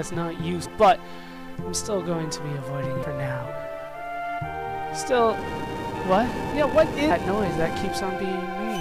it's not useful, but I'm still going to be avoiding for now. Still, what? Yeah, what is that noise that keeps on being made